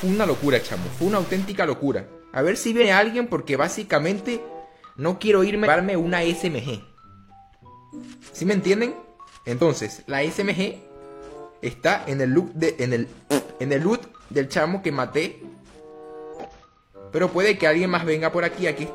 una locura, chamo. Fue una auténtica locura. A ver si viene alguien porque básicamente no quiero irme de aquí sin llevarme una SMG. ¿Sí me entienden? Entonces, la SMG Está en el loot de, en el, en el del chamo que maté. Pero puede que alguien más venga por aquí. Aquí está